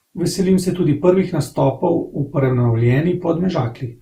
Veselim se tudi prvih nastopov v prenovljeni Podmežakli.